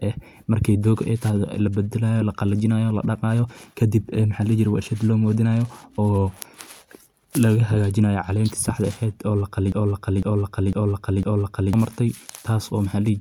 eh markii aay dogaa taho ee la badalayo ee oo la qalajinayo, la daqaayo kadib warshad loo modinayo oo laga hagajiyo caleenta saaxda ehed ee laqalajiye martay taas oo maxali